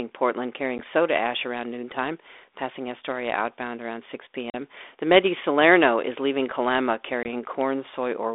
Portland carrying soda ash around noontime, passing Astoria outbound around 6 p.m. The Medi Salerno is leaving Kalama carrying corn, soy, or